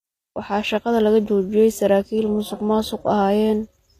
Waxaa shaqada laga joojiyey saraakiil musuqmaasuq ahayeen.